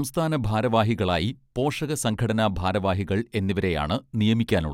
സംസ്ഥാന ഭാരവാഹികളായി പോഷക സംഘടനാ ഭാരവാഹികൾ എന്നിവരെയാണ് നിയമിക്കാനുള്ളത്